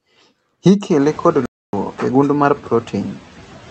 Ikele kod lokruok e gund mar proten